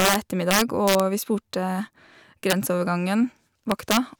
lørdag ettermiddag, og vi spurte grenseovergangen vakta